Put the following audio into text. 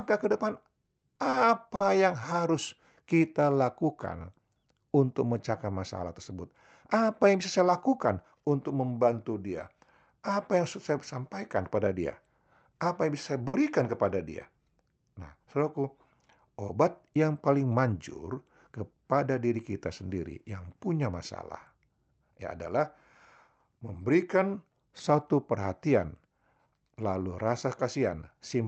ke depan, apa yang harus kita lakukan untuk mencakar masalah tersebut? Apa yang bisa saya lakukan untuk membantu dia? Apa yang saya sampaikan kepada dia? Apa yang bisa saya berikan kepada dia? Nah, selaku obat yang paling manjur kepada diri kita sendiri yang punya masalah ya adalah memberikan satu perhatian lalu rasa kasihan,